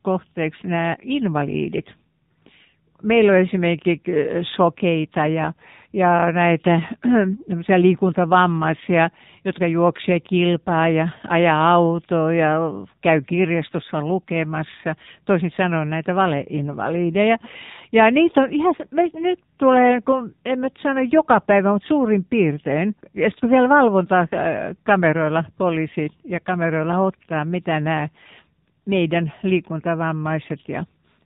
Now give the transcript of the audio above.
kohteeksi nämä invaliidit – meillä on esimerkiksi äh, sokeita ja, ja näitä liikuntavammaisia, jotka juoksee kilpaa ja ajaa autoa ja käy kirjastossa lukemassa. Toisin sanoen näitä valeinvalideja. Ja niitä on ihan, nyt tulee, kun en mä sano joka päivä, mutta suurin piirtein. Ja sitten kun vielä valvontaa äh, kameroilla poliisi ja kameroilla ottaa, mitä nämä meidän liikuntavammaiset ja